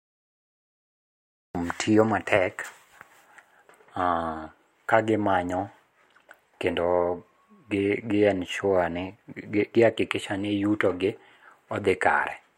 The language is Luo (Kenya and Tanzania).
tiyo matek, kagimanyo kendo ka gi ensure ni gi akikisha ni yutogi odhi kare,